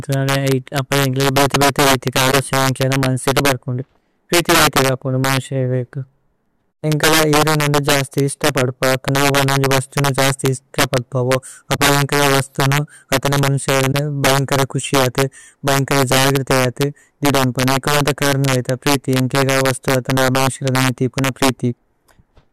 വന്തുനനേ അപ്പ ഇന്ക്ലേഗ ബേതേ ബേതേ രീഥിതേ അലഛനേ। ഇന്ക്ലേന മന്സേതേ ബര്പുന്ദി പ്രീഥി രൈഥേഗ അപ്പുനു। മനുസേവേകേ ഇന്ക്ലേല യേരേ നന്ദ ജസ്ഥി ഇശ്ത പദ്പ। അത്ഥന ബോവന് രന്ജു വസ്ഥുനു ജസ്ഥി ഇശ്ത പദ്പവോ। അപ്പ ഇന്ക്ലേല വസ്ഥുനു അത്ഥന മനുസേവേലേനേ ബൈന്കല। കുശിയഥ് ബൈന്കല ജഗ്രുഥേയഥു ദിദോന്പ നേകുമന്ദ। കര്ന രൈഥ പ്രീഥി ഇന്ക്ലേഗ വസ്ഥു അത്ഥന। മനുസേവേലേനേ മിതിപുന പ്രീഥി